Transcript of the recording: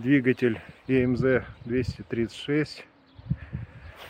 двигатель ЕМЗ-236.